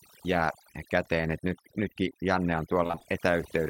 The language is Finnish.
jää käteen, että nyt, nytkin Janne on tuolla etäyhteyden